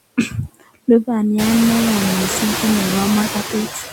Lubaniat neya missing konebo magatet